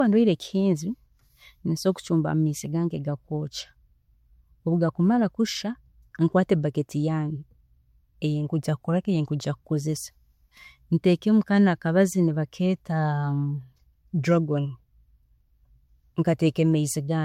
ndwiire ekihinzi, nsobola kucumba amaizi gange gakwokya, obu gakumara kushya nkakwaata ebaketi yange eyi nkujya kukoraki, eyi kujya kukozesa, ntekemu kanu akabazi kanu ka dragon, nkateeke mumaizi gange,